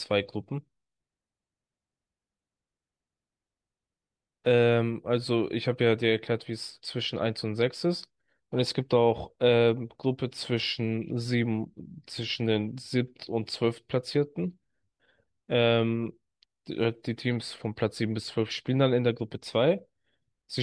zwei Gruppen? Ähm, also ich habe ja dir erklärt, wie es zwischen eins und 6 ist. Und es gibt auch ähm, Gruppe zwischen sieben, zwischen den siebt und zwölftplatzierten. Ähm, die, äh, die Teams von Platz 7 bis 12 spielen dann in der Gruppe 2. Sie